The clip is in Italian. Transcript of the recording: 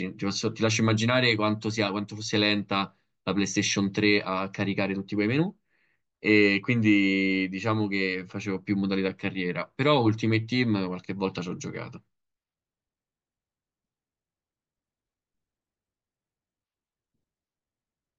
ti posso- ti lascio immaginare quanto sia, quanto fosse lenta la PlayStation 3 a caricare tutti quei menu e quindi diciamo che facevo più modalità carriera, però Ultimate Team qualche volta ci ho giocato.